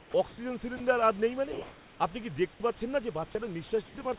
Oxygen cylinder আর নেই মানে? আপনি কি দেখতে পাচ্ছেন না যে বাচ্চাটা নিঃশ্বাস নিতে পারছে